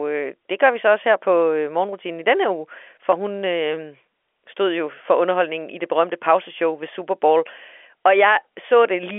øh, det gør vi så også her på øh, morgenrutinen i denne uge, for hun øh, stod jo for underholdningen i det berømte pauseshow ved Super Bowl. Og jeg så det